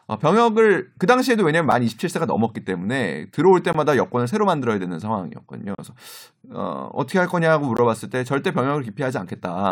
어, 병역을 그 당시에도 왜냐하면 만 27세가 넘었기 때문에 들어올 때마다 여권을 새로 만들어야 되는 상황이었거든요. 그래서 어, 어떻게 할 거냐고 물어봤을 때 절대 병역을 기피하지 않겠다.